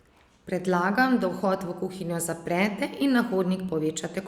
Predlagam, da vhod v kuhinjo zaprete in na hodnik povečate